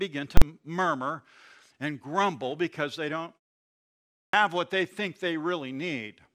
begin to murmur and grumble because they don't have what they think they really need.